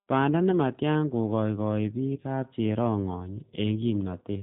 Banda nematya kokoiboi bik kapcherongony eng kimnatet